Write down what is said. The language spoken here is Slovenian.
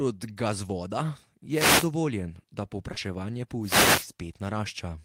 Gazvoda je zadovoljen, da povpraševanje po vozilih spet narašča.